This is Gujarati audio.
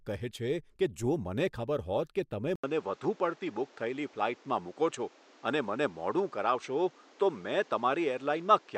કહે છે કે, જો મને ખબર હોત કે તમે મને વધુ પડતી બુક થયેલી ફ્લાઇટમાં મૂકો છો અને મને મોડું કરાવશો, તો મેં તમારી એરલાઇનમાં